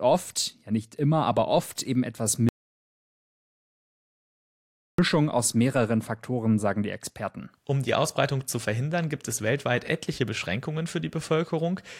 oft, ja nicht immer, aber oft eben etwas milder Mischung aus mehreren Faktoren, sagen die Experten. Um die Ausbreitung zu verhindern, gibt es weltweit etliche Beschränkungen für die Bevölkerung.